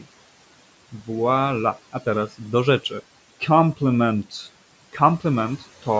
Voila! A teraz do rzeczy. Compliment. Komplement to